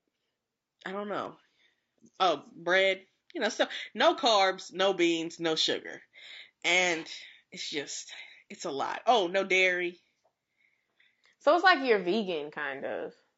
I don't know. Oh, bread. You know, so no carbs, no beans, no sugar, and it's just it's a lot. Oh, no dairy. So it's like you're vegan, kind of